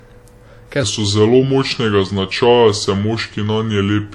Ker so zelo močnega značaja, se moški nanje lepijo!